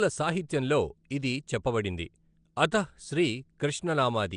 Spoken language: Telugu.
సాహిత్యంలో ఇది చెప్పబడింది, అథః శ్రీ కృష్ణ నామాది.